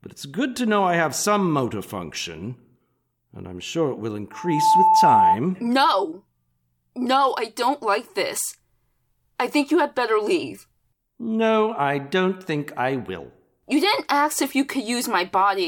but it's good to know I have some motor function, and I'm sure it will increase with time. No! No, I don't like this. I think you had better leave. No, I don't think I will. You didn't ask if you could use my body,